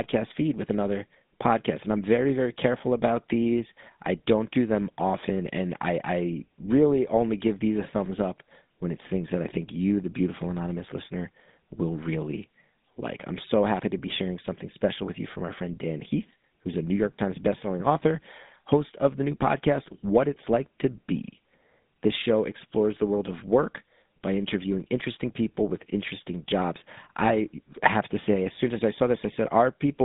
podcast feed with another podcast. And I'm very, very careful about these. I don't do them often. And I, I really only give these a thumbs up when it's things that I think you, the beautiful anonymous listener, will really like. I'm so happy to be sharing something special with you from our friend Dan Heath, who's a New York Times bestselling author, host of the new podcast, What It's Like to Be. This show explores the world of work by interviewing interesting people with interesting jobs. I have to say, as soon as I saw this, I said, Our people